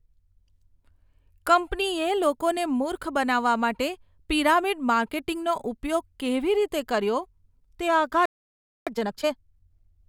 કંપનીએ લોકોને મૂર્ખ બનાવવા માટે પિરામિડ માર્કેટિંગનો ઉપયોગ કેવી રીતે કર્યો તે આઘાતજનક છે.